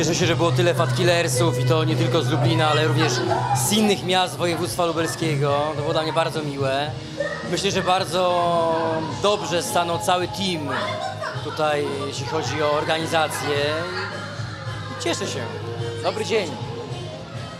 Cieszę się, że było tyle fatkillersów i to nie tylko z Lublina, ale również z innych miast województwa lubelskiego. To było dla mnie bardzo miłe. Myślę, że bardzo dobrze stanął cały team tutaj, jeśli chodzi o organizację. Cieszę się. Dobry dzień.